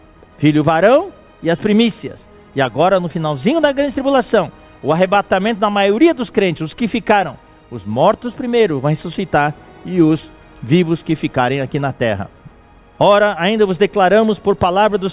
Filho varão e as primícias. E agora no finalzinho da grande tribulação, o arrebatamento da maioria dos crentes, os que ficaram, os mortos primeiro vão ressuscitar e os vivos que ficarem aqui na terra. Ora, ainda vos declaramos por palavra do